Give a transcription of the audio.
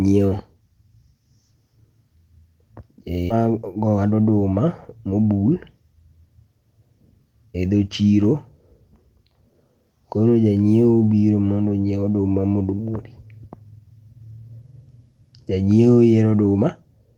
gijanyieo. magoo ohand oduma mobul e dho chiro, koro janyieo biro mondo onyieo oduma mondobul. Janyieo yiero oduma